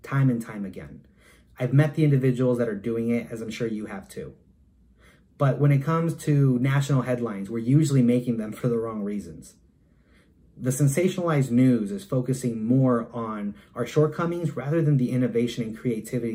time and time again. I've met the individuals that are doing it, as I'm sure you have too. But when it comes to national headlines, we're usually making them for the wrong reasons. The sensationalized news is focusing more on our shortcomings rather than the innovation and creativity